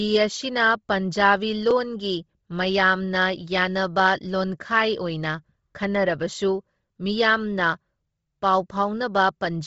ꯑꯁꯤꯅ ꯄꯟꯖꯥꯕꯤ ꯂꯣꯟꯒꯤ ꯃꯌꯥꯝꯅ ꯌꯥꯅꯕ ꯂꯣꯟꯈꯥꯢ ꯑꯣꯏꯅ ꯈꯟꯅꯔꯕꯁꯨ, ꯃꯤꯌꯥꯝꯅ ꯄꯥꯎꯐꯥꯎꯅꯕ